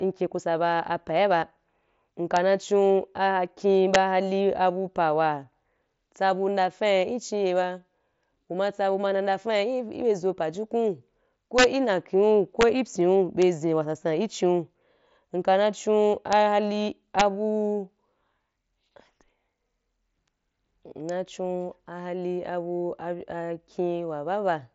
ikin kutsa ba pa’ba. Nka na chon akin, ba halim bu pa wa tsabu ndapa ichi ye ba, uma tsabu ma ndafa izou pa-jukun, ko nna kiu, ko ipyiu be zin wasansan ke idi’u. Nka na chon ahalim abu, nna chon ahalim abu akhi wa bu ba,